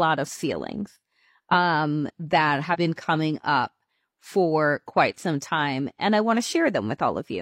lot of feelings um, that have been coming up for quite some time, and I want to share them with all of